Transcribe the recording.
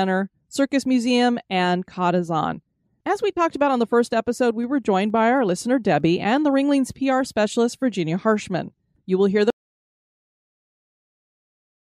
Center, Circus Museum, and Ca' d'Zan. As we talked about on the first episode, we were joined by our listener Debbie and the Ringlings PR specialist Virginia Harshman. You will hear their